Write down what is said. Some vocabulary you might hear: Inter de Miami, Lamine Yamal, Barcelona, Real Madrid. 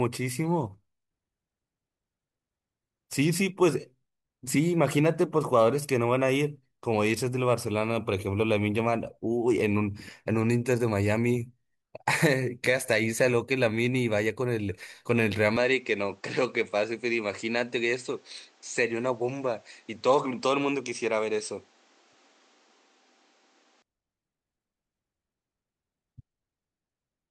muchísimo. Sí, sí, pues, sí, imagínate pues jugadores que no van a ir, como dices del Barcelona, por ejemplo, Lamine Yamal, uy, en un, en un Inter de Miami. que hasta ahí se aloque Lamine y vaya con el, con el Real Madrid, que no creo que pase, pero imagínate que eso sería una bomba y todo, todo el mundo quisiera ver eso.